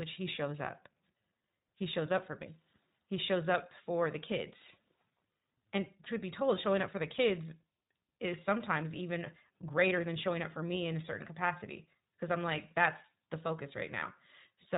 which he shows up. He shows up for me. He shows up for the kids. And truth be told, showing up for the kids is sometimes even greater than showing up for me in a certain capacity because I'm like, that's the focus right now.